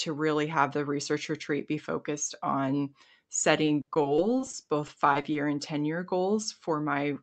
to really have the research retreat be focused on setting goals, both five year and 10 year goals for my